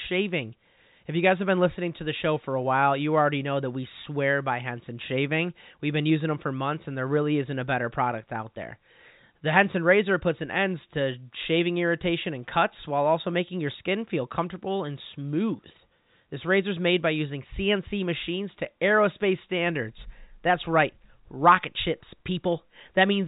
Shaving. If you guys have been listening to the show for a while, you already know that we swear by Henson Shaving. We've been using them for months, and there really isn't a better product out there. The Henson razor puts an end to shaving irritation and cuts while also making your skin feel comfortable and smooth. This razor is made by using CNC machines to aerospace standards. That's right rocket ships, people. That means